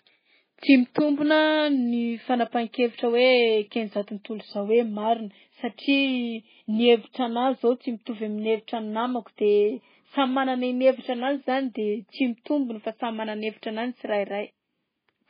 Tsy mitombina ny fanapahan-kevitra hoe eken'zao tontolo zao hoe marina satria ny hevitranahy zao tsy mitovy amin'ny hevitran'ny namako de samy manana i- ny hevitrananzy zany de tsy mitombina fa samy manana hevitrananzy tsirairay.